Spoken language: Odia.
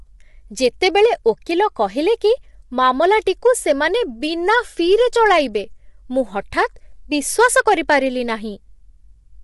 ଯେତେବେଳେ ଓକିଲ କହିଲେ କି ମାମଲାଟିକୁ ସେମାନେ ବିନା ଫି'ରେ ଚଳାଇବେ, ମୁଁ ହଠାତ୍ ବିଶ୍ୱାସ କରିପାରିଲି ନାହିଁ !